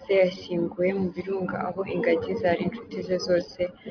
Fossey yashyinguwe mu Birunga aho ingagi zari inshuti ze zose